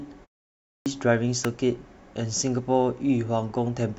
Police Driving Circuit and Singapore Yu Huang Gong Temple